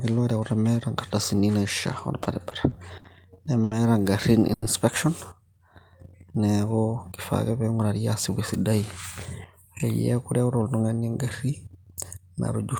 ilorewuta nemeeta inkardasini ne meeta igarin inspection, neeku kifaa ake pee ing'urari asioki esidai, peyie eku ireuta oltung'ani egari natujuroki